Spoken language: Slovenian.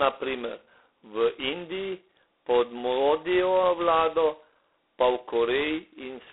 na primer, v Indiji pod Modijevo vlado, pa v Koreji in